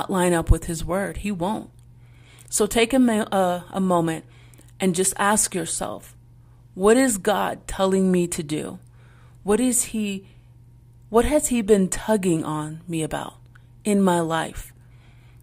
line up with His Word. He won't. So take a, uh, a moment and just ask yourself what is God telling me to do? What is He? What has He been tugging on me about in my life?